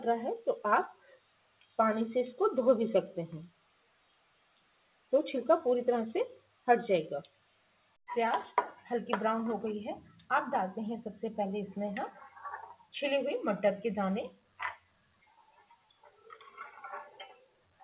रहा है तो आप पानी से इसको धो भी सकते हैं तो छिलका पूरी तरह से हट जाएगा प्याज हल्की ब्राउन हो गई है आप डालते हैं सबसे पहले इसमें हम छिले हुई मटर के दाने